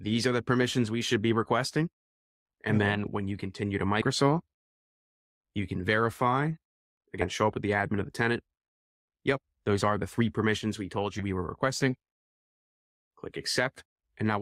These are the permissions we should be requesting. And mm-hmm. then when you continue to Microsoft, you can verify. Again, show up with the admin of the tenant. Yep, those are the three permissions we told you we were requesting. Click accept. And now